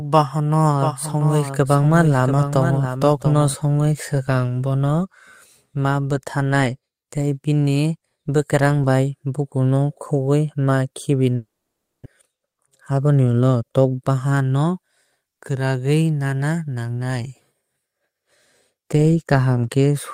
bahan no songnani kwbangma lama tongo. Tok no songnani swkang bono ma bwtharnai tei bini bwkrang ba bukur no khugui ma khibinai. Aboni ulo tok bahan no kwragwui nana nangnai tei kaham khe ma